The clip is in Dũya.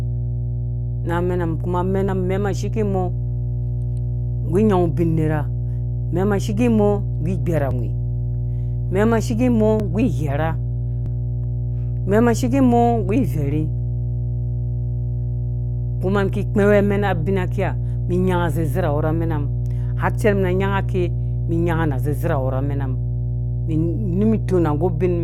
Na mɛnamum kuma amɛna mum mɛna shike mɔ nggu gbɛrawi mɛna shikɛ mɔ ighɛra mɛna shike mɔ nggu ivɛrhe kum mi ki kpɛ̃wɛ amena abina kiha mi nya nga awu zeerawɔ na amɛnamum harce mina nyanga ake mina nya awu zezerawɔ na mɛna mum mi nu tuna nggu ubin